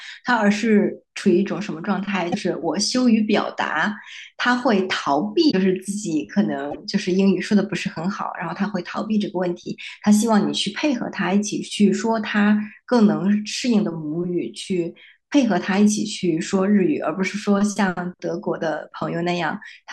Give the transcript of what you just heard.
他而是处于一种什么状态？是我羞于表达，他会逃避，就是自己可能就是英语说的不是很好，然后他会逃避这个问题。他希望你去配合他一起去说他更能适应的母语，去配合他一起去说日语，而不是说像德国的朋友那样，他